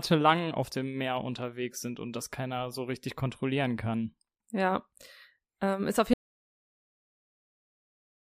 lang auf dem Meer unterwegs sind und das keiner so richtig kontrollieren kann. Ja, ähm, ist auf jeden